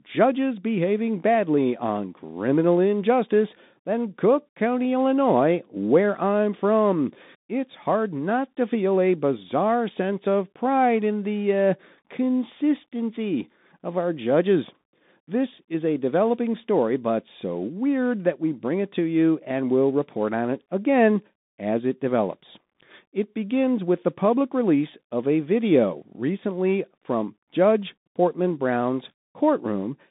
judges behaving badly on criminal injustice than Cook County, Illinois, where I'm from. It's hard not to feel a bizarre sense of pride in the uh, consistency of our judges. This is a developing story, but so weird that we bring it to you and we'll report on it again as it develops. It begins with the public release of a video recently from Judge Portman Brown's courtroom